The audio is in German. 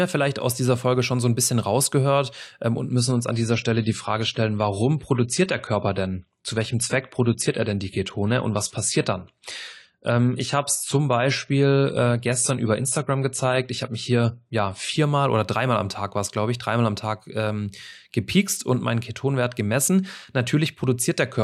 ja vielleicht aus dieser Folge schon so ein bisschen rausgehört ähm, und müssen uns an dieser Stelle die Frage stellen, warum produziert der Körper denn? Zu welchem Zweck produziert er denn die Ketone und was passiert dann? Ähm, ich habe es zum Beispiel äh, gestern über Instagram gezeigt. Ich habe mich hier ja viermal oder dreimal am Tag war es, glaube ich, dreimal am Tag ähm, gepiekst und meinen Ketonwert gemessen. Natürlich produziert der